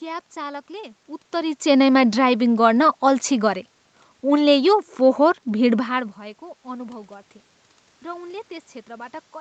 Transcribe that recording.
Cab चालकले उत्तरी चेन्नईमा ड्राइभिङ गर्न अल्छि गरे। उनले यो फोहोर, भिडभाड भएको अनुभव गर्थे, र उनले त्यस क्षेत्रबाट